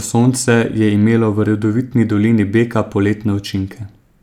sonce je imelo v rodovitni dolini Beka poletne učinke.